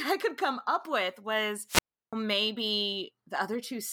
that I could come up with was well maybe the other two